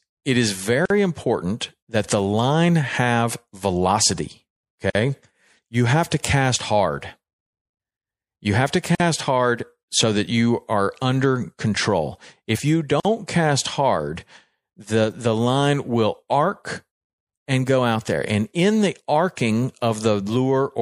it is very important that the line have velocity okay you have to cast hard you have to cast hard so that you are under control. If you don't cast hard, the the line will arc and go out there. And in the arcing of the lure